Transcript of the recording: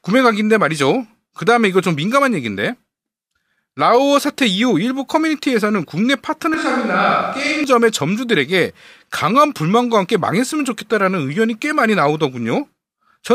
구매 각인데 말이죠. 그 다음에 이거 좀 민감한 얘기인데 라오어 사태 이후 일부 커뮤니티에서는 국내 파트너샵이나 게임점의 점주들에게 강한 불만과 함께 망했으면 좋겠다라는 의견이 꽤 많이 나오더군요. 전